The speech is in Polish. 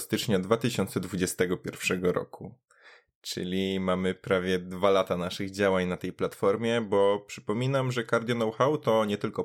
stycznia 2021 roku. Czyli mamy prawie dwa lata naszych działań na tej platformie, bo przypominam, że Cardio Know How to nie tylko